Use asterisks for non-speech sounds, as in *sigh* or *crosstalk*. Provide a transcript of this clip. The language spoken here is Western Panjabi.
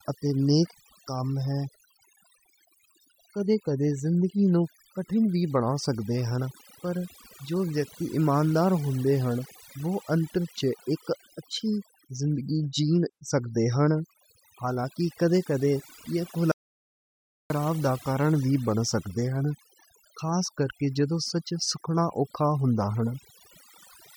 اتے نیک کم ہے۔ *hesitation* کدے کدے زندگی نوں کٹھن وی بنا سکدے نیں۔ پر جو ویکتی ایماندار ہندے نیں۔ اوہ اندر وِچ اک اچھی زندگی جین سکدے نیں۔ ہالانکہ کدے کدے ایہہ کھلاسا ٹکراو دا کارن وی بن سکدے نیں۔ خاص کرکے جدوں سچ سننا اوکھا ہوندا نیں۔